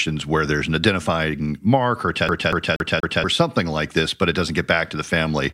where there's an identifying mark or tattoo or something like this, but it doesn't get back to the family.